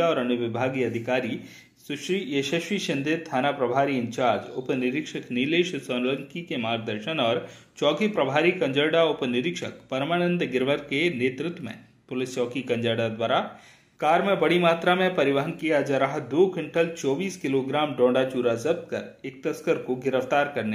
और अन्य विभागीय अधिकारी सुश्री यशस्वी शिंदे थाना प्रभारी इंचार्ज उप निरीक्षक नीलेष सोलंकी के मार्गदर्शन और चौकी प्रभारी कंजरडा उप निरीक्षक परमानंद गिरवर के नेतृत्व में पुलिस चौकी कंजरडा द्वारा कार में बड़ी मात्रा में परिवहन किया जा रहा दो क्विंटल 24 किलोग्राम डोंडा चूरा जब्त कर एक तस्कर को गिरफ्तार करने